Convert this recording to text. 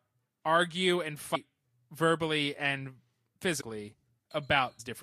argue and fight verbally and physically about